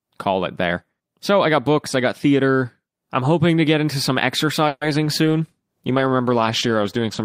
call it there. So I got books, I got theater, I'm hoping to get into some exercising soon. You might remember last year I was doing some